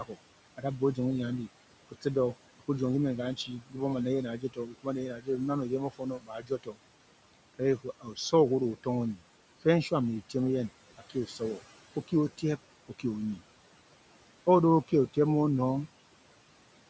dako, a-da bě dizongonyi andi o-tcide o, a kwu juo nki men kanchi, nki buan bane eyen, a-juoto nnan oyen mu o-fuon-o a-juo to, oso tong o onyi fe nshuam ne dyitiem eyen a ki osowo o-kyi o otieb, o-kyi onyi o o-da o kie otieb mu onong.